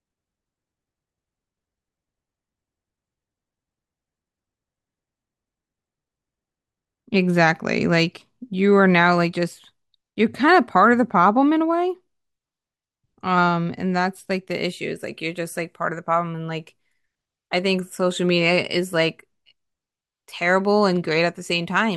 exactly. Like you are now like just you're kind of part of the problem in a way. Um, and that's like the issue is like you're just like part of the problem, and like I think social media is like terrible and great at the same time,